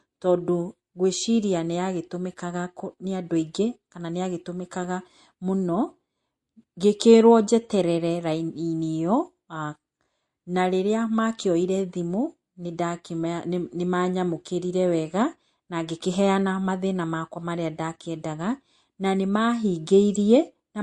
tondũ ngwĩciria nĩ ya gĩtũmĩkaga nĩ andũ aingĩ kana nĩ yagĩtũmĩkaga mũno ngĩkĩrwo njeterere raini -ĩnĩ ĩyo aah, na rĩrĩa makĩoire thimũ nĩ manyamũkĩrire wega na ngĩkĩheana mathĩna makwa marĩa ndakĩendaga na nĩmahingĩirie na